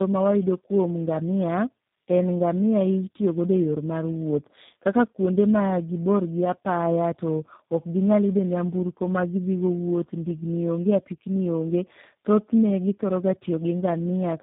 ma wayudo kuom ngamia, en ngamia itiyo godo e yor mar wuoth. Kaka kuonde ma gibor gi apaya to ok ginyal yudo nyamburko ma gidhi godo wuoth. Ndigni onge, apikni onge, thothne githoro ga tiyo gi ngamia